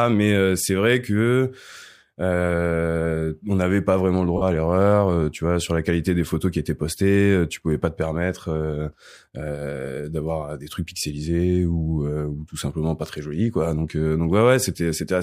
Mais c'est vrai que euh, on n'avait pas vraiment le droit à l'erreur, euh, tu vois, sur la qualité des photos qui étaient postées, euh, tu pouvais pas te permettre euh, d'avoir des trucs pixelisés ou, ou tout simplement pas très jolis, quoi. Donc, donc ouais, ouais, c'était c'était